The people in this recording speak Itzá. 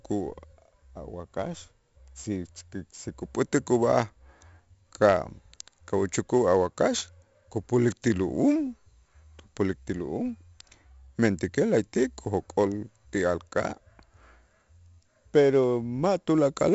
a' wakax ti si kup'ätä' kub'aj ka' ka' uchuku' a wakax kupulik lu'um, kupulik ti lu'um, mentäkej la'ayti' kujok'ol ti alka', pero ma' tulakaloo'